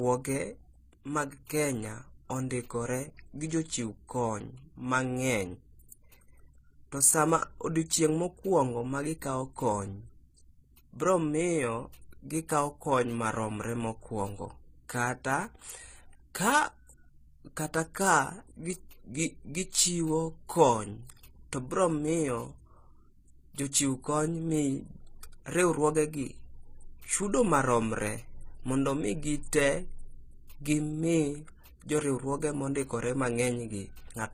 riwruoge mag Kenya ondikore gi jochiw kony mangeny to sama, odiochieng mokuongo ma gikaw kony biro miyo gikaw kony maromre mokuongo kata ka ,kata ka gichiwo kony to bro miyo jochiw kony mi riwruoge gi chudo maromre mondo mi gitee gimi riwruoge mondikore mangeny gi ngato